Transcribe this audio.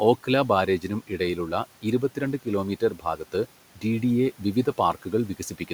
ഓഖ്ല ബാരേജിനും ഇടയിലുള്ള ഇരുപത്തിരണ്ട് കിലോമീറ്റർ ഭാഗത്ത് ഡിഡിഎ വിവിധ പാർക്കുകൾ വികസിപ്പിക്കുന്നു.